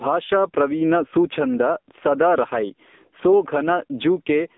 ಭಾಷಾ ಪ್ರವೀನ ಸುಛಂದ ಸದಾ ರಹೈ ಸೋ ಘನ ಜೂ ಕೇ